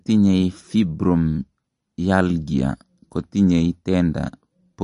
chetinyei fibromyalgia kotinyei tender